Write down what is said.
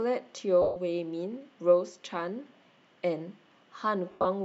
Nicolette Teo Wei Min Rose Chan and Han Guangwei